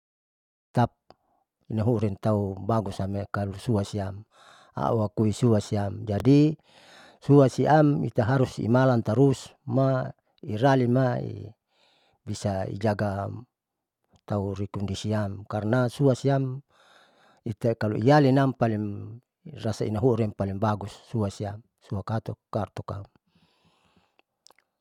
tetap pinahounte taubagusnam mekalosuasiam auakui suasiam jadi sua siam itaharus imalan tarus mairalin maibisa ijaga taurikondisiam karna sua siam ita kalo iyalinam paling rasa inhun re paling bagus suasiam, suakartokam